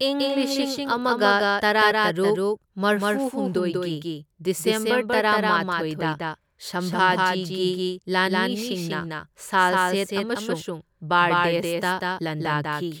ꯢꯪ ꯂꯤꯁꯤꯡ ꯑꯃꯒ ꯇꯔꯥꯇꯔꯨꯛ ꯃꯔꯐꯨꯍꯨꯝꯗꯣꯢꯒꯤ ꯗꯤꯁꯦꯝꯕꯔ ꯇꯔꯥꯃꯥꯊꯣꯢꯗ ꯁꯝꯚꯥꯖꯤꯒꯤ ꯂꯥꯟꯃꯤꯁꯤꯡꯅ ꯁꯥꯜꯁꯦꯠ ꯑꯃꯁꯨꯡ ꯕꯥꯔꯗꯦꯖꯇ ꯂꯥꯟꯗꯥꯈꯤ꯫